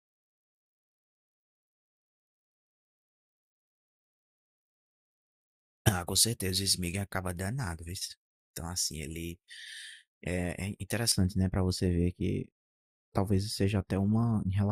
Ah, com certeza o Smeagol acaba danado, viu? Então, assim, ele. É, é interessante, né? Pra você ver que Talvez seja até uma em